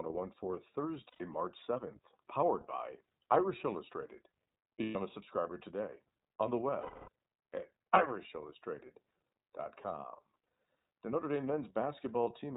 101 for Thursday, March 7th, powered by Irish Illustrated. Become a subscriber today on the web at irishillustrated.com. The Notre Dame men's basketball team